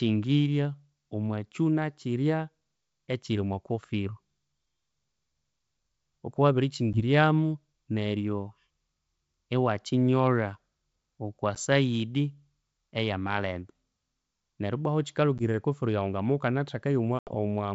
kyingirya omwa kyuna kirya ekiri omwa kofiro. Ghukabya wabiri kikingiryamo neryo iwa kinyolha okwa side eya malembe neryo ibwa aho kikalugirira ekofiro yaghu ngmukanathekayo omwa